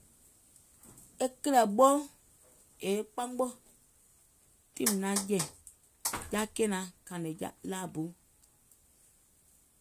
e kìlɛ̀ɓou, yèè kpamò, tiŋ mìŋ naŋ jè, ja kènaŋ kàànè laabu.